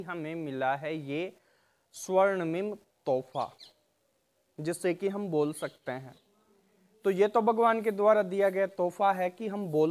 हमें मिला है ये स्वर्णमिम तोहफा जिससे कि हम बोल सकते हैं तो ये तो भगवान के द्वारा दिया गया तोहफा है कि हम बोल